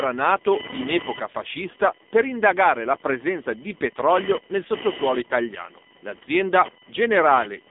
era nato in epoca fascista per indagare la presenza di petrolio nel sottosuolo italiano. L'azienda generale